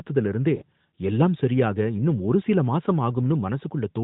பார்த்ததுல இருந்தே, எல்லாம் சரியாக இன்னும் ஒரு சில மாசம் ஆகும்னு மனசுக்குள்ள